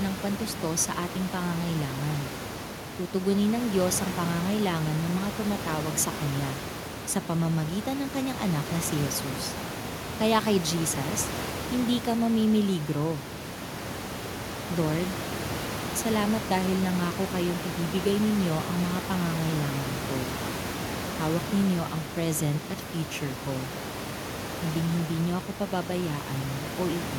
ng pantustos sa ating pangangailangan. Tutugunin ng Diyos ang pangangailangan ng mga tumatawag sa Kanya sa pamamagitan ng Kanyang anak na si Jesus. Kaya kay Jesus, hindi ka mamimiligro. Lord, salamat dahil nangako kayong ibibigay ninyo ang mga pangangailangan ko. Hawak ninyo ang present at future ko. Hinding-hindi niyo ako pababayaan o